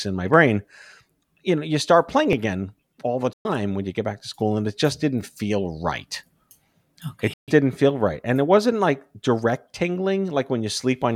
in my brain, you know, you start playing again all the time when you get back to school, and it just didn't feel right. Okay. It didn't feel right. And it wasn't like direct tingling, like when you sleep on